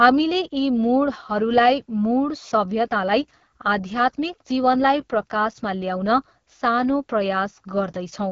हामीले यी मूढहरूलाई, मूढ सभ्यतालाई आध्यात्मिक जीवनलाई प्रकाशमा ल्याउन सानो प्रयास गर्दैछौँ।